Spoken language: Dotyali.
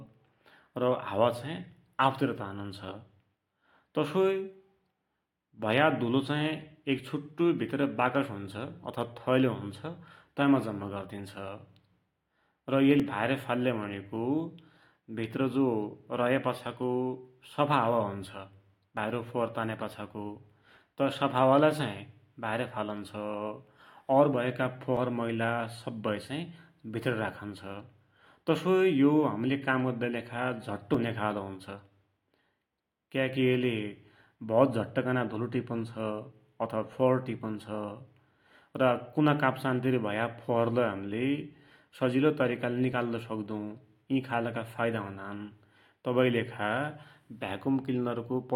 र हावाचाही आफतिर तानुन्छ । तसोइ भया धुलो चाही एक भित्र छुट्टोइ वाकस हुन्छ, वा थैलो हु्न्छ, तैमा जम्मा गरिदिन्छ र एयले भाइर फाल्या भुणेको भित्र जो रयापाछाको सफा हावा हुन्छ, भाइरको हावा तान्या पाछाको, तै सफा हावालाई चाहि भाइर फालुन्छ र और भयाका फोहरमैला सब्बै चाही भितर राखुन्छ । तसोइ यो हमले काम गद्धाकि लेखा झट्ट हुन्या खालको हुन्छ । क्याकी एलले भौत झट्ट कानाइ धुलो टिपुन्छ, अथवा फोहर टिपुन्छ र कुनाकाप्चान तिर भया फोहर लै हमले सजिलो तरिकाले निकाली सक्दु, यी खालका फायदा हुनान, तवैकि लेखा भ्याकुम क्लिनर